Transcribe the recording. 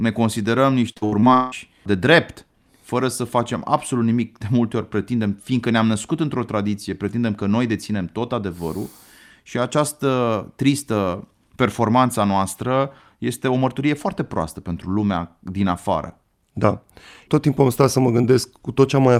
ne considerăm niște urmași de drept, fără să facem absolut nimic, de multe ori pretindem, fiindcă ne-am născut într-o tradiție, pretindem că noi deținem tot adevărul și această tristă performanța noastră este o mărturie foarte proastă pentru lumea din afară. Da. Tot timpul am stat să mă gândesc cu tot ce am mai